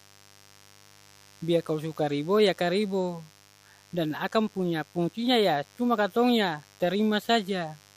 Biar kalo su karibo yang karibo. Dan akang punya fungsinya ya cuma katong ya tarima saja.